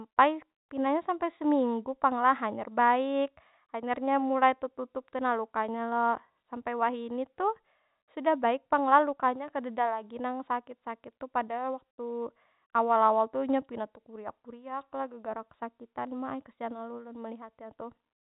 sampai, pinanya sampai seminggu pang lah hanyar baik. Hanyar nya mulai tetutup tu nah lukanya lo, sampai wahini tu sudah baik pang lah lukanya. Kadeda lagi nang sakit- sakit tu. padahal waktu awal- awal tu inya pina tekuriak- kuriak lah gergara kesakitan. Uma ai kesian lalu ulun melihatnya tuh.